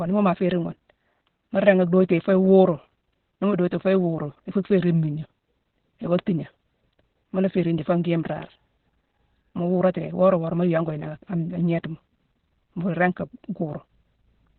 Nii moo ma féérine ghune, mu ringi dhuyiti foo iwuuru. Nii mu duyiti foo iwuuru, ifuu féérine mmiigna, iwoo thiigné. Mu la féérine ji foo ngwii nraare. Mu wuurati yi, wora wora muu yongu yi nangha an-an gnéétima, mbuuru iringi ka guuru.